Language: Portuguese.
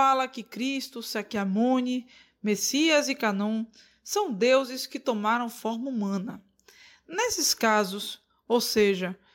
fala que Cristo, Sakyamuni, Messias e Canon são deuses que tomaram forma humana. Nesses casos, ou seja,